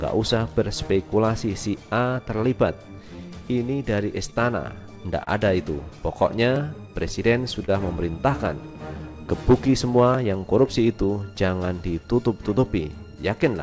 Nggak usah berspekulasi si A terlibat. Ini dari istana, ndak ada itu. Pokoknya presiden sudah memerintahkan. Kebuki semua yang korupsi itu jangan ditutup-tutupi, yakinlah.